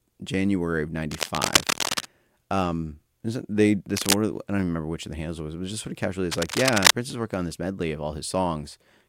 January of '95. Um, they this I don't remember which of the handles was. It was just sort of casually it's like, yeah, Prince is working on this medley of all his songs